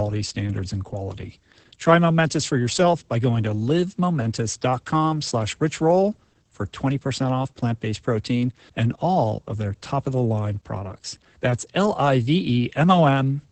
quality standards and quality. Try Momentous for yourself by going to livemomentous.com slash richroll for 20% off plant-based protein and all of their top-of-the-line products. That's